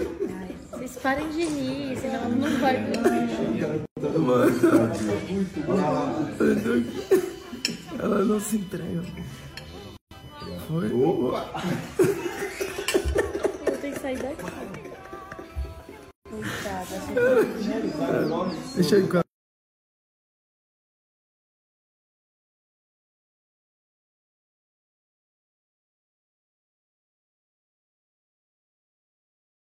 parem de rir, senão ela não vai dormir. Mano, Ela não se entrega. Foi. Opa! Eu tenho que sair daqui. Deixa eu enquadrar.